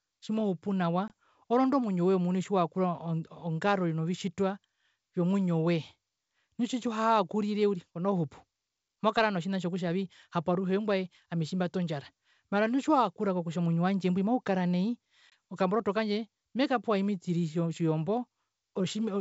tjimohupu nawa orondu omuinjo woye omuni tjiwayakura ongaro novitjitwa vyomuinjo woye. Nu tjiuhaakurire uriri konoo hupu, mokara notjina tjokutjavi hapo aruhe ongwae ami tjimbatondjara, mara indu tjiwayakura kutja omuinjo wandje mbwi maukara nai, okamboroto kandje mekapewa i mitiri tjijombo,